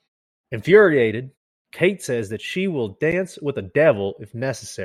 Infuriated, Kate says that she will dance with a devil if necessary.